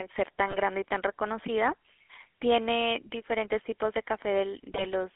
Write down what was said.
al ser tan grande y tan reconocida, tiene diferentes tipos de café del- de los